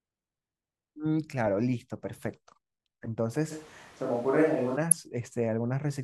Mm, claro, listo, perfecto. Entonces, se me ocurren algunas, este, algunas